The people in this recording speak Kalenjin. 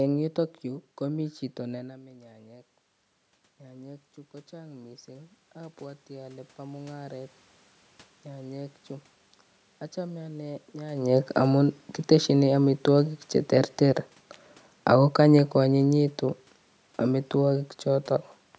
Eng yutok yu komi chito nenome nyanyek, nyanyek chuu kochang' missing, abwoti ole bo mung'aret nyanyek chuu. Achame ane nyanyek amun kitesyin amitwogik cheterter ako konye koanyinyitun amitwogik choton